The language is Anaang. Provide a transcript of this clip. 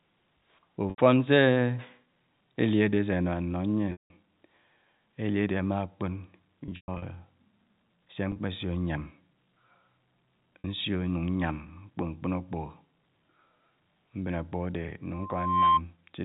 () ufòn sè èli ádè ádè ásè nàm ánaò nyèn èli ádè ámákpòn ijòhò sè mkpè siò nyám nsiò Nung nyàm mkpòn mkpön ákpògò mbèn ákpògò ásè Nung nkámá nnàm sidè